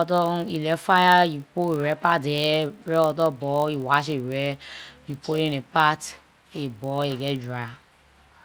water on, you light fire, you put rice pot there, rice water boil, you wash the rice, you put it in the pot, it boil, it geh dry,